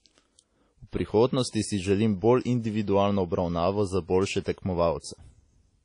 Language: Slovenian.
V prihodnosti si želim bolj individualno obravnavo za boljše tekmovalce.